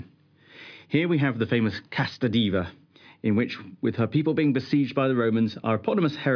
Here we have the famous Casta Diva, in which, with her people being besieged by the Romans, our eponymous heroine